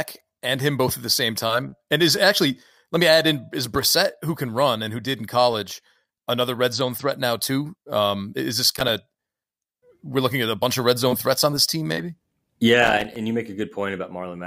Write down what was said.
and him both at the same time? And is actually let me add in is Brissett who can run and who did in college another red zone threat now too? Um, is this kind of we're looking at a bunch of red zone threats on this team maybe? Yeah, and, and you make a good point about Marlon